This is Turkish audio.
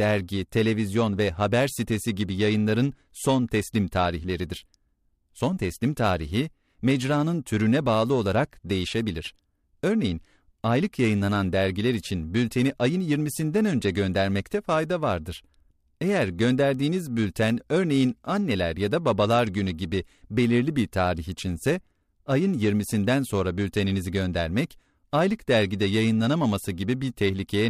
dergi, televizyon ve haber sitesi gibi yayınların son teslim tarihleridir. Son teslim tarihi, mecranın türüne bağlı olarak değişebilir. Örneğin, aylık yayınlanan dergiler için bülteni ayın 20'sinden önce göndermekte fayda vardır. Eğer gönderdiğiniz bülten örneğin anneler ya da babalar günü gibi belirli bir tarih içinse, ayın 20'sinden sonra bülteninizi göndermek, aylık dergide yayınlanamaması gibi bir tehlikeye